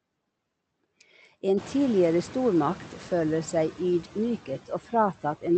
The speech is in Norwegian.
En tidligere stormakt føler seg ydmyket og fratatt